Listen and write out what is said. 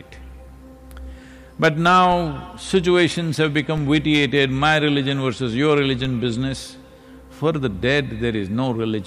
But now situations have become vitiated, my religion versus your religion business. For the dead, there is no religion,